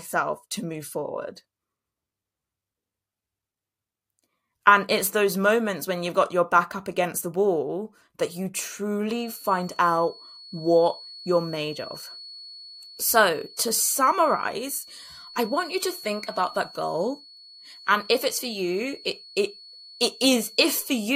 myself to move forward? And it's those moments when you've got your back up against the wall that you truly find out what you're made of. So, to summarize, I want you to think about that goal. And if it's for you, it, it it is if for you